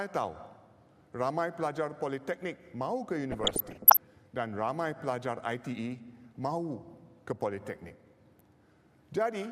tahu ramai pelajar politeknik mahu ke universiti dan ramai pelajar ITE mahu ke politeknik. Jadi,